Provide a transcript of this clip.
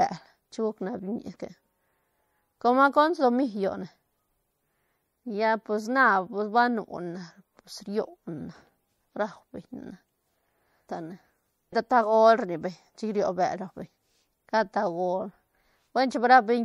bel chin gucne biñi que com conda dopni llone lla pos na pos va nu ne na pues rione na rau beñ ne na tane ta tagol rni beñ chic rllio bel rau beñ cat tagol buen chin va rap beñ